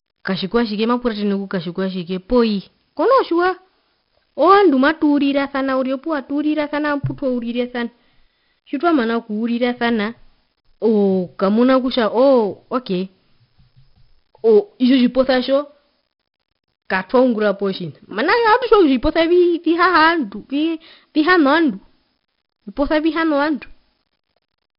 katjikwatjike mapuratene kukatjikwatjike kono tjiwa ovandu matuurirasana uriri opuwo atuurirasana putwaurirasana tjitwamana okuurirasana oo kamuna kutja oo ok itjo tjiposa tjo katwaungura potjina mena rokutja matutjiwa kutja oviposa vi vihaha ovandu vihana ovandu oviposa vihana ovandu